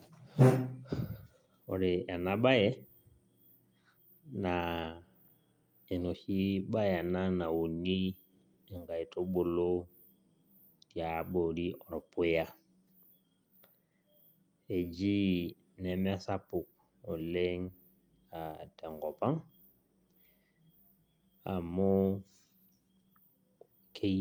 Ore enabae na enoshi bae enabnauni nkaitubulu tiabori orpuya eji nemesapuk oleng tenkopang amu keyie